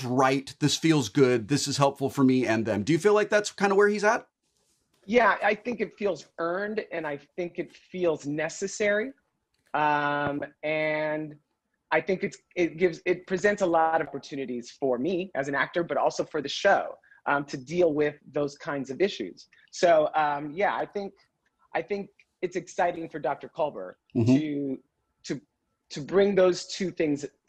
right. This feels good. This is helpful for me and them. Do you feel like that's kind of where he's at? Yeah, I think it feels earned, and I think it feels necessary. Um, and I think it's it gives it presents a lot of opportunities for me as an actor, but also for the show um, to deal with those kinds of issues. So um, yeah, I think I think it's exciting for Dr. Culber mm-hmm. to to to bring those two things